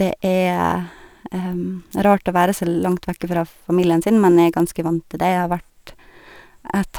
Det er rart å være så langt vekke fra familien sin, men jeg er ganske vant til det, jeg har vært et